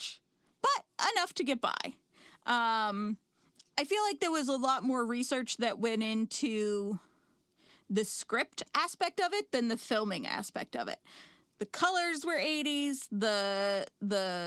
but enough to get by. Um, I feel like there was a lot more research that went into the script aspect of it than the filming aspect of it. The colors were 80s, the the